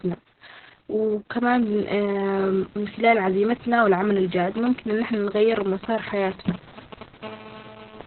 الفرص التي تواجهنا لتحقيق أهدافنا.